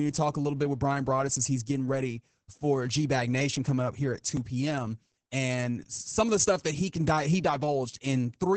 to talk a little bit with Bryan Broaddus as he's getting ready for G Bag Nation coming up here at 2 p.m. And some of the stuff that he can di- he divulged in three